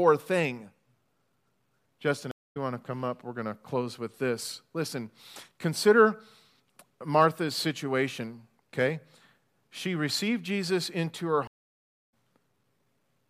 thing. Justin, you want to come up, we're going to close with this. Listen, consider Martha's situation, okay? She received Jesus into her